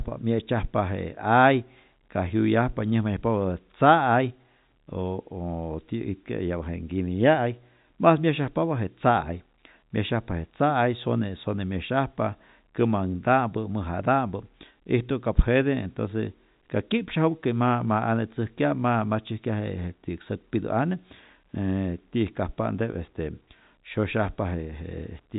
mye'tzyajpa je ay, kajyuyajpa nyäjmayajpapä tza'ay o o itke' eyapa nkiniya'ay, mas myesyajpapä je tza'ay, myesyajpa je tza'ay, sone sone myesyajpa kämanhta'mpa', mäjata'mpä, ijtu'kap jete entonce ka kyi'psyaje que ma ma ane tzäjkya ma ma tzyäjkyaje je ti'yäk säkpitu ane, ee tiyäjkajpa'nte este syosyajpa je je